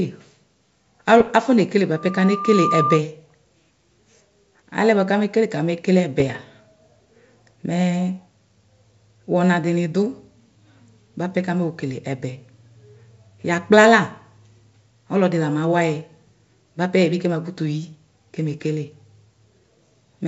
afɔne kele anii la bʋapɛ kane kele ɛbɛ. Alɛ kame kele kamekele ɛbɛaa mɛ wɔna dini dʋ bʋapɛ kamekele ɛbɛ yakpla la ɔlɔdi la mawayɛ bʋapɛ yɛbɩ kɛmakʋtʋ yi kemekele